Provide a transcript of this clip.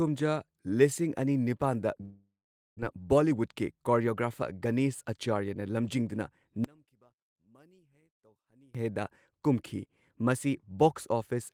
ꯀꯨꯝꯖꯥ ꯂꯤꯁꯤꯡ ꯑꯅꯤ ꯅꯤꯄꯥꯟꯗ ꯕꯣꯂꯤꯋꯨꯗꯀꯤ ꯀꯣꯔꯤꯌꯣꯒ꯭ꯔꯥꯐꯔ ꯒꯅꯦꯁ ꯑꯥꯆꯥꯔꯌꯅ ꯂꯝꯖꯤꯡꯗꯨꯅ ꯅꯝꯈꯤꯕ ꯃꯅꯤ ꯍꯦ ꯇꯣ ꯍꯅꯤ ꯍꯦ ꯗ ꯀꯨꯝꯈꯤ꯫ ꯃꯁꯤ ꯕꯣꯛꯁ ꯑꯣꯐꯤꯁ